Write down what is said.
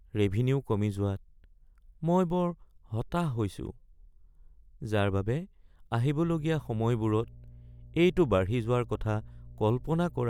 revenue কমি যোৱাত মই বৰ হতাশ হৈছোঁ যাৰ বাবে আহিবলগীয়া সময়বোৰত এইটো বাঢ়ি যোৱাৰ কথা কল্পনা